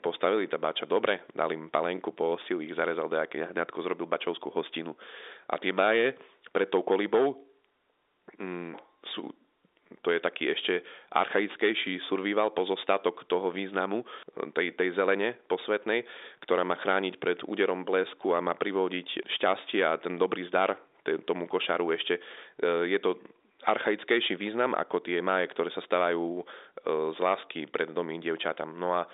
postavili tá bača dobre, dali im palenku, pohostil ich, zarezal nejaké jahňatko, zrobil bačovskú hostinu. A tie máje pred tou kolibou mm, sú to je taký ešte archaickejší survival, pozostatok toho významu eh, tej, tej zelene posvetnej, ktorá má chrániť pred úderom blesku a má privodiť šťastie a ten dobrý zdar tomu košaru ešte. Eh, je to archaickejší význam ako tie máje, ktoré sa stávajú e, z lásky pred domy dievčatám. No a